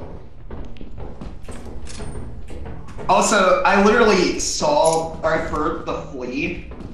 Also, I literally saw, or I heard the flea,